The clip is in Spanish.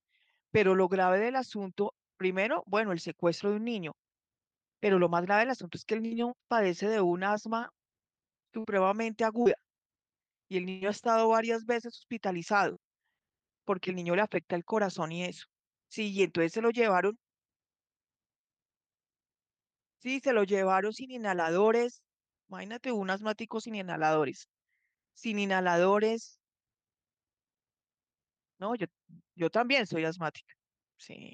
pero lo grave del asunto, primero, bueno, el secuestro de un niño, pero lo más grave del asunto es que el niño padece de un asma supremamente aguda y el niño ha estado varias veces hospitalizado porque el niño le afecta el corazón y eso. Sí, y entonces se lo llevaron, sí, se lo llevaron sin inhaladores, imagínate un asmático sin inhaladores, sin inhaladores, No, yo, yo también soy asmática. Sí,